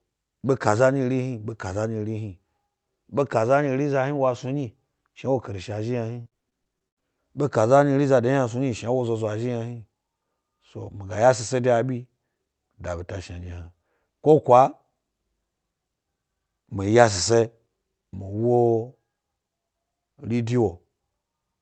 be kaza nyiri hni-be kaza nyiri hni be kaza nyiri za hni was nu nyi, shna wo karshe shi yna hni be kaza nyiri zade hni asnu hni shna wo zoza azhi yna hni to, miga yashise de abi mida beta shnandye hna, ko kwa mi yashise mi wo ridiyo